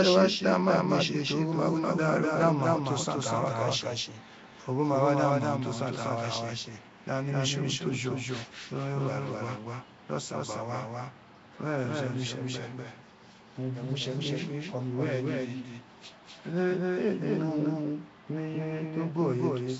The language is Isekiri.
wa tse dagha wa gbe tse ogho ma wino daghan mia gbe tse ogho ma wino daghan ma gbe tse ogho ma wino daghan ma urun ti o san taghan wa tse ogho ma wa dangha ka ma urun tosan taghan wa tse dangha nemi tse urun to jo di oye gba re ogha dosen gna wa we were ene gwitse gbe wo ka gwitse gbe omiwere dede neye we ee ne urun ti o bogho irenye